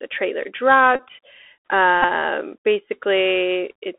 the trailer dropped. Um, basically, it's